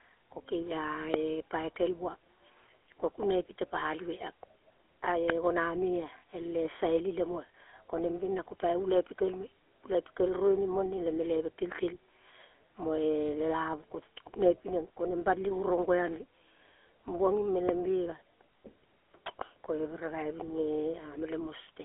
Ko keiae paikel bua ko kunaipi tepalive a-ae gona mea ele saili lemoa. Koneng bena ko pai ulai pikel me. Ulai pikel rueneng mone le meleve teltel moe lelavu koite kunai pineng koneng bali urong goiame. Bua nging meleng bega koe beregai binge ameleng mo sete.